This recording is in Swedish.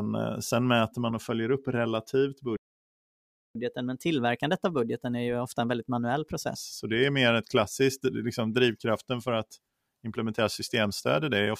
eh, sen mäter man och följer upp relativt budgeten. Men tillverkandet av budgeten är ju ofta en väldigt manuell process. Så det är mer ett klassiskt, liksom drivkraften för att implementera systemstöd i det är